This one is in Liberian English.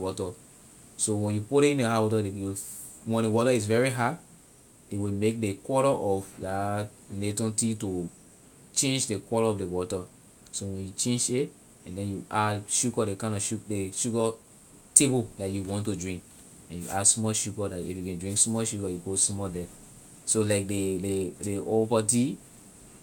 water so when you put it in the hot water so when you put ley in the hot water when ley water is very hot it will make ley color of la lipton tea to change ley color of ley water so when you change it and then you add sugar ley kind na sug- ley sugar table la you want to drink and you add small sugar the if you can drink small sugar you put small the so like ley ley ley oval tea